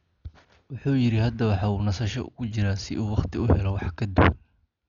Wuxuu yiri: Hadda waa uu nasasho ku jiraa si uu waqti u helo wax ka duwan.